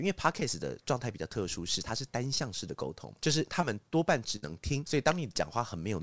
因为 podcast 的状态比较特殊，是它是单向式的沟通，就是他们多半只能听，所以当你讲话很没有